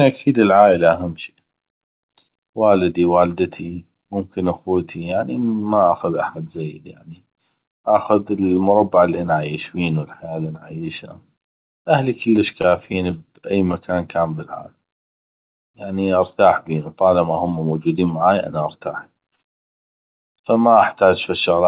اكيد العائله اهم شي والدي والدتي ممكن اخوتي يعني ما اخذ احد زيد اخذ المربع اللي انا عيش بينو الحياه اللي انا عيشه اهلي كلش كافين ب أي مكان كان بالعالم يعني ارتاح بينو طالما همه موجودين معاي انا ارتاح ف ما احتاج فد شغلات